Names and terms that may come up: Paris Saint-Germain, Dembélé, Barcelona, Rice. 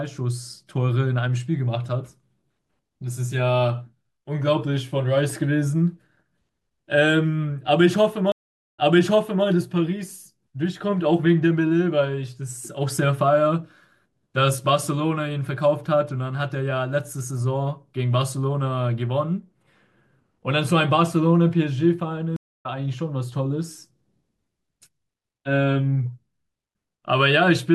Freistoßtore in einem Spiel gemacht hat. Das ist ja unglaublich von Rice gewesen. Ähm, aber ich hoffe mal, dass Paris durchkommt, auch wegen Dembélé, weil ich das auch sehr feiere dass Barcelona ihn verkauft hat und dann hat er ja letzte Saison gegen Barcelona gewonnen. Und dann so ein Barcelona-PSG-Final eigentlich schon was Tolles. Ähm, aber ja, ich